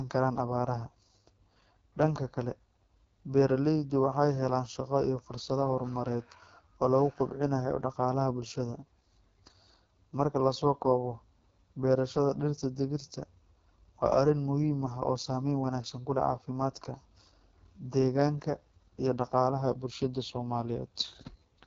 karaan abaaraha. Dhanka kale, beeraleydu waxay helaan shaqo iyo fursado horumarineed oo lagu kobcinayo dhaqaalaha bulshada. Marka la soo koobo, beerashada dhirta digirta ah waa arrin muhiim ah oo saameyn wanaagsan ku leh caafimaadka, deegaanka, iyo dhaqaalaha bulshada Soomaaliyeed.